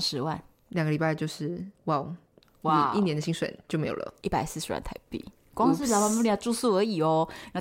十万，两个礼拜就是哇哦，哇，一年的薪水就没有了，一百四十万台币。光是老板穆利亚住宿而已哦，那